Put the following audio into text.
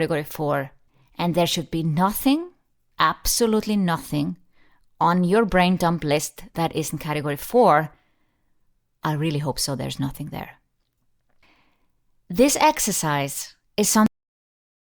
category four. And there should be nothing, absolutely nothing, on your brain dump list that is in category four. I really hope so, there's nothing there. This exercise is something